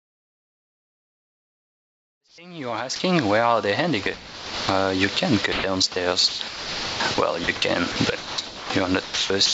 and to collect everything you are asking where are the handing uh, you can go downstairs well you can but you are not supposed